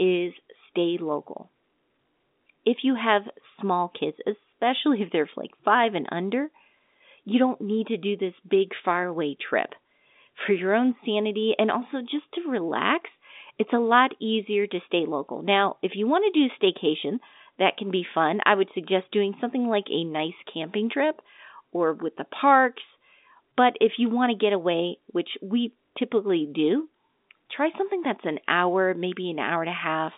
is stay local. If you have small kids, especially if they're like five and under, you don't need to do this big faraway trip. For your own sanity and also just to relax, it's a lot easier to stay local. Now, if you want to do staycation, that can be fun. I would suggest doing something like a nice camping trip or with the parks. But if you want to get away, which we typically do, try something that's an hour, maybe an hour and a half